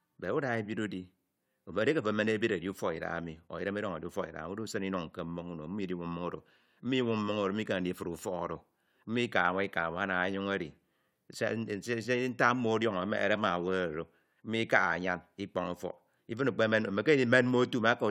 Bed uda ebid udi, edieke ofo adan ebid edi idem edọñ edi ufọk idaha emi udusin iduñ ke mmoñ uno, mmoñ idinwoñ oro mmo inwoñ mmoñ oro, mmo ikemeke ndifre ufọk oro, mono ika anwa ika anwa ana enyoñ edi siak ntak mmo ọdiọñ ọde emeñede owu oro so mmo ikaha omyan ikọñ ufọk ntro ekpemen, mekene ndimen mmo otu mi aka